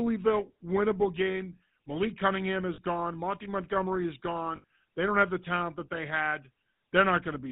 Louisville, winnable game. Malik Cunningham is gone. Monty Montgomery is gone. They don't have the talent that they had. They're not going to be